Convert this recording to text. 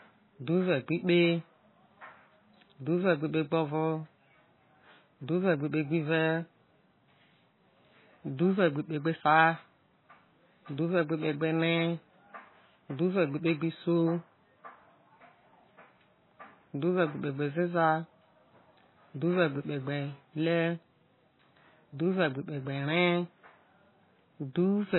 ve gbere udhuve vegbe ikpe gbovo udhu vegbikpe gbesa udhu vegbikpe gbene udhuve gbikpegbise udhuvegbikpe ite